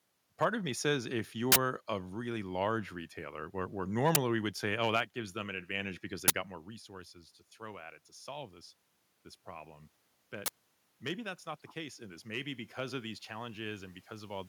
part of me says if you're a really large retailer, where, where normally we would say, oh, that gives them an advantage because they've got more resources to throw at it to solve this, this problem, but maybe that's not the case in this. Maybe because of these challenges and because of all